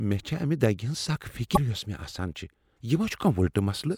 مےٚ چھےٚ امہ دگہ ہٕنٛز سخ فکر یۄس مےٚ آسان چھےٚ؟ یہ ما چھُ کانہہ وٕلٹہٕ مسلہٕ؟